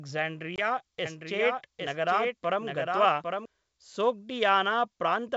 अलेक्जेण्ड्रिया एस्चेट्नगरात् परं गत्वा सोग्डियानाप्रान्तपर्यन्तं